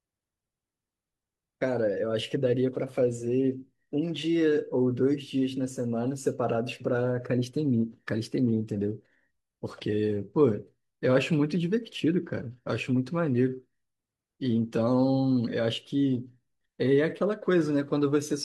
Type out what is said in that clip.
Cara, eu acho que daria para fazer um dia ou dois dias na semana separados para calistenia, calistenia, entendeu? Porque, pô, eu acho muito divertido, cara. Eu acho muito maneiro. E então, eu acho que é aquela coisa, né? Quando você